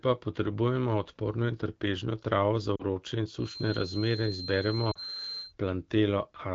pa potrebujemo odporno in trpežno travo za vroče in sušne razmere, izberemo plantello